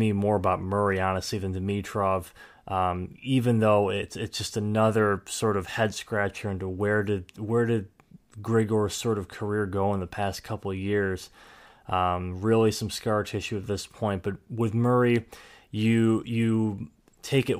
me more about Murray honestly than Dimitrov. Um, even though it's it's just another sort of head scratcher into where did where did Grigor's sort of career go in the past couple years. Um, really, some scar tissue at this point. But with Murray, you you take it